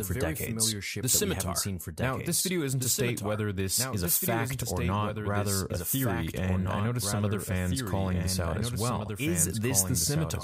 a very familiar ship that we haven't seen for decades the Scimitar. Now, this video isn't to state whether this is a fact or not, rather a theory, and I noticed some other fans calling this out as